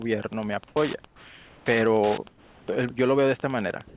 gobierno me apoya pero el- yo lo veo de esta manera.